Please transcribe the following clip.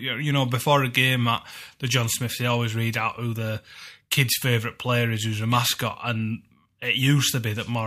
You know, before a game at the John Smiths, they always read out who the kid's favourite player is who's a mascot. And it used to be that more